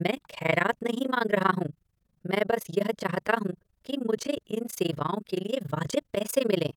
मैं खैरात नहीं मांग रहा हूँ , मैं बस यह चाहता हूँ कि मुझे इन सेवाओं के लिए वाजिब पैसे मिलें।